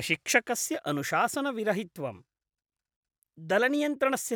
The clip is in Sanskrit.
प्रशिक्षकस्य अनुशासनविरहित्वं दलनियन्त्रणस्य